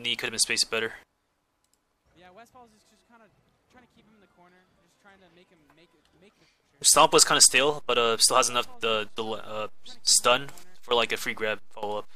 knee could have been spaced better. Yeah, Westballz is just kind of trying to keep him in the corner, just trying to make him make it. Make it. Stomp was kind of stale, but uh, still has enough the, uh, the uh, stun for like a free grab follow up.